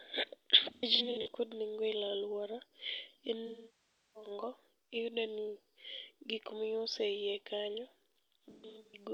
tijni nikod nengo e alwora, en mokwongo iyudeni nigikmiuso eiye kanyo gin